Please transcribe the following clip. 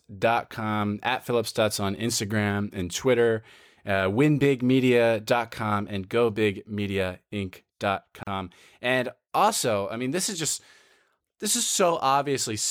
phillipstutts.com, at phillipstutts on Instagram and Twitter, uh, winbigmedia.com, and gobigmediainc.com. And also, I mean, this is just, this is so obviously